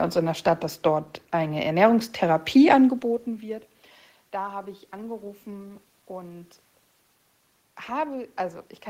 uns in der Stadt, dass dort eine Ernährungstherapie angeboten wird. Da habe ich angerufen und habe, also ich kann